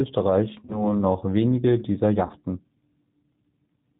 Österreich noch wenige dieser Yachten.